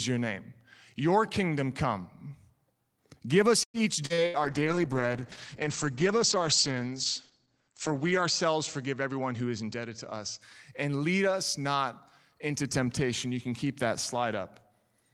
your name. Your kingdom come. Give us each day our daily bread, and forgive us our sins for we ourselves forgive everyone who is indebted to us, and lead us not into temptation. You can keep that slide up.